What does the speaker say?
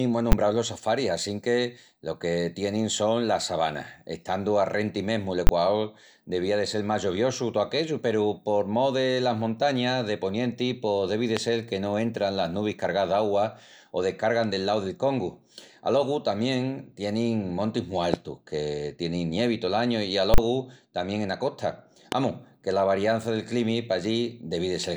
mu anombraus los safaris assinque lo que tienin son las sabanas. Estandu arrenti mesmu'l equaol devía de sel más lloviosu tó aquellu peru por mó delas montañas de ponienti pos devi de sel que no entran las nubis cargás d'augua o descargan del lau del Congu. Alogu tamién tienin montis mu altus que tienin nievi tol añu i alogu tamién ena costa. Amus, que la variança del climi pallí devi de sel